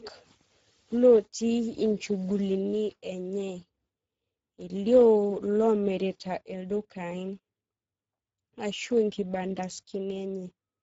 otii nchugulini elio lomirita ldukai ashu nkibandani enye